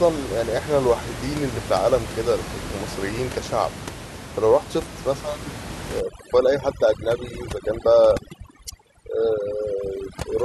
اصلا يعني احنا الوحيدين اللي في العالم كده ك- كمصريين كشعب انت لو رحت شفت مثلا آه، بروفايل اي حد اجنبي اذا كان بقى آه،